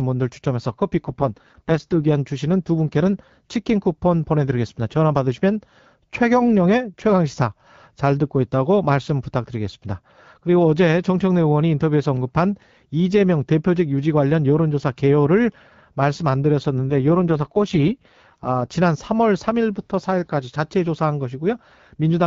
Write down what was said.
분들 추첨해서 커피 쿠폰, 베스트 의견 주시는 두 분께는 치킨 쿠폰 보내드리겠습니다. 전화 받으시면 최경령의 최강시사 잘 듣고 있다고 말씀 부탁드리겠습니다. 그리고 어제 정청래 의원이 인터뷰에서 언급한 이재명 대표직 유지 관련 여론조사 개요를 말씀 안 드렸었는데 여론조사 꽃이 아, 지난 3월 3일부터 4일까지 자체 조사한 것이고요. 민주당